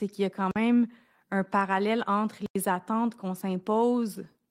qu'il y a quand même un parallèle entre les attentes qu'on s'impose